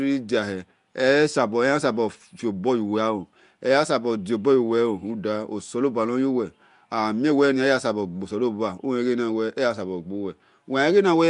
diahe esabo fioba yu wel lo runda oselobua no yuwel amie wel eyun sabor gboselobua ule we eyansagbo gbuwel wel ghale wel